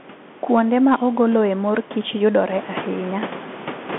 Kuonde ma ogoloe mor kich yudore ahinya.